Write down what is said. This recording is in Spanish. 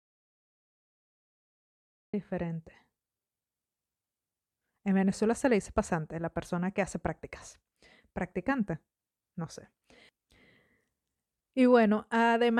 diferente. En Venezuela se le dice pasante, la persona que hace prácticas. Practicante, no sé. Y bueno, además